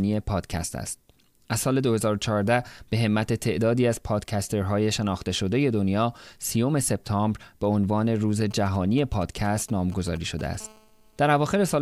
پادکست است. از سال 2014 به همت تعدادی از پادکسترهای شناخته شده دنیا سیوم سپتامبر به عنوان روز جهانی پادکست نامگذاری شده است. در اواخر سال